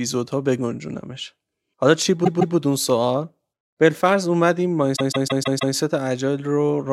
اپیزودها بگنجونمش حالا چی بود اون سوال؟ بلفرز اومدیم ماینست اجایل رو را